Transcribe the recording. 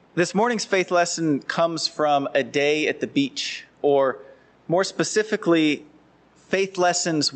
This morning's faith lesson comes from a day at the beach, or more specifically, faith lessons